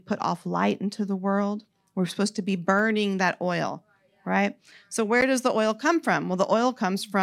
put off light into the world. We're supposed to be burning that oil, right? So where does the oil come from? Well, the oil comes